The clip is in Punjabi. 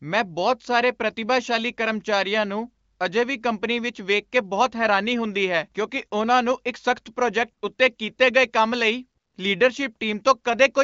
ਮੈਂ ਬਹੁਤ ਸਾਰੇ ਪ੍ਰਤਿਭਾਸ਼ਾਲੀ ਕਰਮਚਾਰੀਆਂ ਨੂੰ ਅਜੇ ਵੀ ਕੰਪਨੀ ਵਿੱਚ ਵੇਖ ਕੇ ਬਹੁਤ ਹੈਰਾਨੀ ਹੁੰਦੀ ਹੈ ਕਿਉਂਕਿ ਉਨ੍ਹਾਂ ਨੂੰ ਇੱਕ ਸਖ਼ਤ ਪ੍ਰੋਜੈਕਟ ਉੱਤੇ ਕੀਤੇ ਗਏ ਕੰਮ ਲਈ ਲੀਡਰਸ਼ਿਪ ਟੀਮ ਤੋਂ ਕਦੇ ਕੋਈ